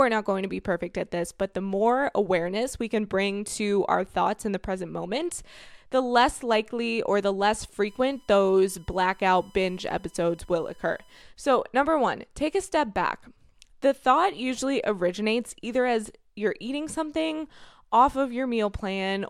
are not going to be perfect at this, but the more awareness we can bring to our thoughts in the present moment, the less likely or the less frequent those blackout binge episodes will occur. So, number one, take a step back. The thought usually originates either as you're eating something off of your meal plan